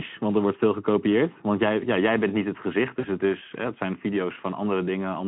want er wordt veel gekopieerd. Want jij, ja, jij bent niet het gezicht, dus het, is, het zijn video's van andere dingen, andere